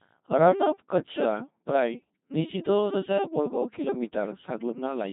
रण of कच्छआ प्राय 26,000 वर्ग किलोमीटर साग्लोबना